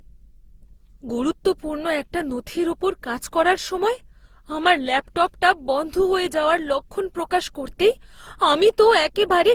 গুরুত্বপূর্ণ একটা নথির ওপর কাজ করার সময় আমার ল্যাপটপটা বন্ধ হয়ে যাওয়ার লক্ষণ প্রকাশ করতেই আমি তো একেবারে